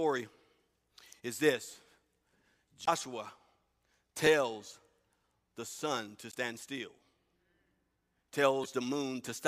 story is this Joshua tells the sun to stand still, tells the moon to